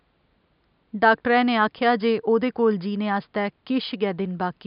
डाक्टरै ने आखेआ जे ओह्दे कोल जीने आस्तै किश गै दिन बाकी